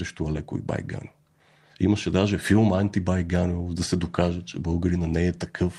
срещу Алеко и Байгано. Имаше даже филм Анти-Байгано, да се докаже, че българина не е такъв.